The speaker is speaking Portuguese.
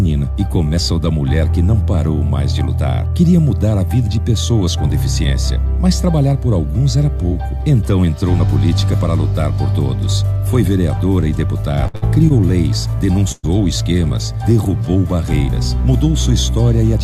menina e começa o da mulher que não parou mais de lutar. Queria mudar a vida de pessoas com deficiência, mas trabalhar por alguns era pouco. Então entrou na política para lutar por todos. Foi vereadora e deputada, criou leis, denunciou esquemas, derrubou barreiras, mudou sua história e a de